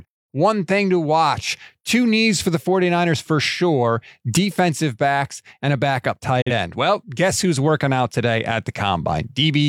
One thing to watch two knees for the 49ers for sure, defensive backs, and a backup tight end. Well, guess who's working out today at the combine? DBs